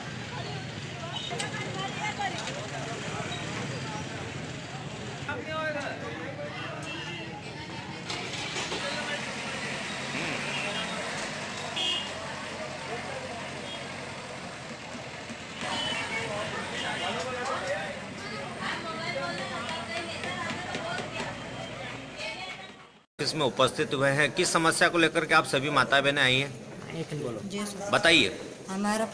कांग्रेस में उपस्थित हुए हैं किस समस्या को लेकर के आप सभी माता बहने आई हैं बताइए हमारा